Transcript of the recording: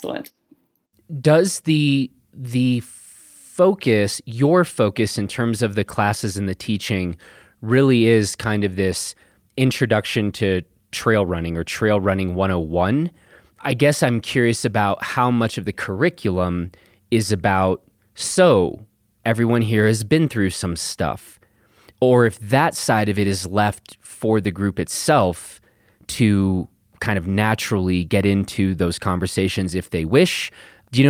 excellent does the the focus, your focus in terms of the classes and the teaching, really is kind of this introduction to trail running or trail running 101. I guess I'm curious about how much of the curriculum is about so everyone here has been through some stuff, or if that side of it is left for the group itself to kind of naturally get into those conversations if they wish do you know